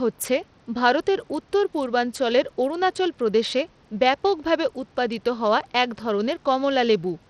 হচ্ছে ভারতের উত্তর পূর্বাঞ্চলের অরুণাচল প্রদেশে ব্যাপকভাবে উৎপাদিত হওয়া একধরনের কমলালেবু।